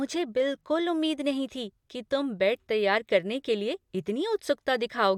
मुझे बिलकुल उम्मीद नहीं थी कि तुम बेड तैयार करने के लिए इतनी उत्सुकता दिखाओगे।